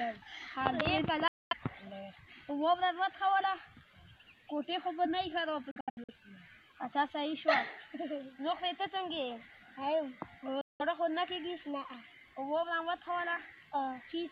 هر دې پلاګ و به مت خواله کوټه خو به نه یې خراب کړی اچھا صحیح شو نو خو ته څنګه یې هایم ساړه خو نه کیږي نه و به مت خواله کیسه